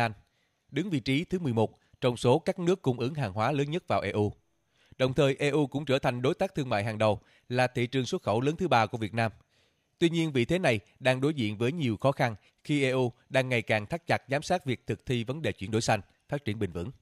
đứng vị trí thứ 11 trong số các nước cung ứng hàng hóa lớn nhất vào EU. Đồng thời, EU cũng trở thành đối tác thương mại hàng đầu, là thị trường xuất khẩu lớn thứ ba của Việt Nam. Tuy nhiên, vị thế này đang đối diện với nhiều khó khăn khi EU đang ngày càng thắt chặt giám sát việc thực thi vấn đề chuyển đổi xanh, phát triển bền vững.